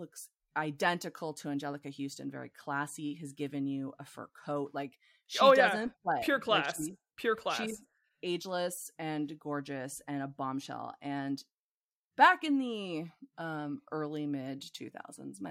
looks identical to Anjelica Huston, very classy, has given you a fur coat. Like she oh, doesn't yeah. play. Pure class. Like, she, Pure class. She's ageless and gorgeous and a bombshell. And back in the um, early mid 2000s, my